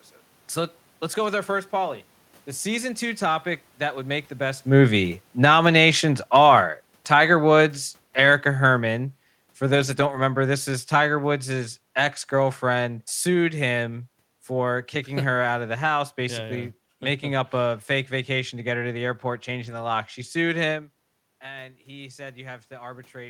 episode. So let's go with our first Paulie, The season two topic that would make the best movie nominations are Tiger Woods, Erica Herman. For those that don't remember, this is Tiger Woods' ex girlfriend sued him for kicking her out of the house, basically yeah, yeah. making up a fake vacation to get her to the airport, changing the lock. She sued him and he said you have to arbitrate